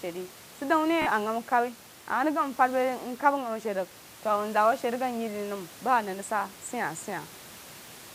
sid dou ne aghama kamyi ama rig gan fad bai rig ri mkam aghama she rig to wunzaawu a she rig gatn ye rig nam ba a nəng rig sa sehya seh ya